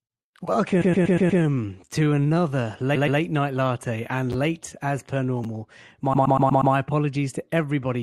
Welcome to another late night latte and late as per normal. My apologies to everybody